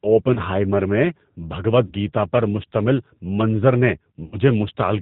"open ہائیمر" میں بھگود گیتا پر مشتمل منظر نے مجھے مشتعل